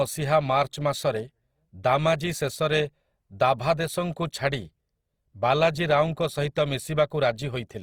ମସିହା ମାର୍ଚ୍ଚ ମାସରେ ଦାମାଜୀ ଶେଷରେ ଦାଭାଦେସଙ୍କୁ ଛାଡ଼ି ବାଲାଜୀ ରାଓଙ୍କ ସହିତ ମିଶିବାକୁ ରାଜି ହୋଇଥିଲେ